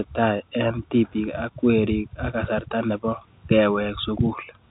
tesetait eng' tipik ak werik ak kasarta nepo kewek sukul